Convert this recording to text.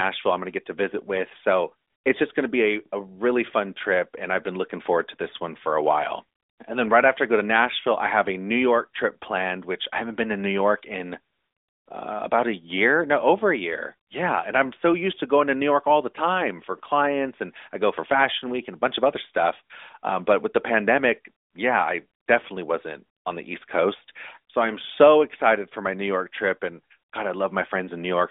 Nashville I'm going to get to visit with. So it's just going to be a, a really fun trip. And I've been looking forward to this one for a while. And then right after I go to Nashville, I have a New York trip planned, which I haven't been to New York in uh, about a year, no, over a year. Yeah. And I'm so used to going to New York all the time for clients and I go for Fashion Week and a bunch of other stuff. Um, but with the pandemic, yeah, I definitely wasn't on the East Coast. So I'm so excited for my New York trip. And God, I love my friends in New York.